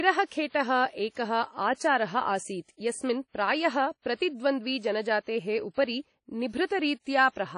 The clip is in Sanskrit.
शिरःखेटः एकः आचारः आसीत् यस्मिन् प्रायः प्रति द्वन्द्वि जनजातेः उपरि निभृतरीत्या